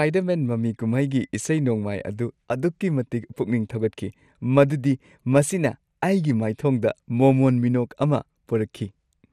Spider-Man ꯃꯃꯤ ꯀꯨꯝꯍꯩꯒꯤ ꯏꯁꯩ-ꯅꯣꯡꯃꯥꯏ ꯑꯗꯨ ꯑꯗꯨꯛꯀꯤ ꯃꯇꯤꯛ ꯄꯨꯛꯅꯤꯡ ꯊꯧꯒꯠꯈꯤ ꯃꯗꯨꯗꯤ ꯃꯁꯤꯅ ꯑꯩꯒꯤ ꯃꯥꯏꯊꯣꯡꯗ ꯃꯣꯃꯣꯟ ꯃꯤꯅꯣꯛ ꯑꯃ ꯄꯨꯔꯛꯈꯤ ꯫